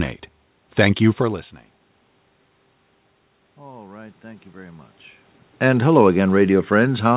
donate. Thank you for listening. All right, thank you very much. And hello again, radio friends. How